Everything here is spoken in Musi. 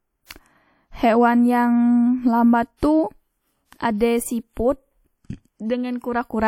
Hewan yang lambattu ade siput dengan kura kura